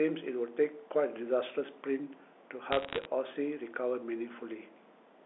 seems it would take quite disastrous print to help the Aussie recovered meaningfully